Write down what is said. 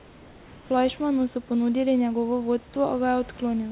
Flajšmanu so ponudili njegovo vodstvo, a ga je odklonil.